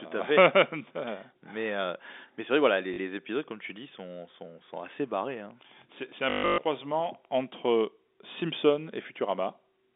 Tout à fait. Euh, mais c'est vrai voilà les, épisodes comme tu dis sont sont, assez barrés. Hein. C'est un peu un croisement entre Simpson et Futurama.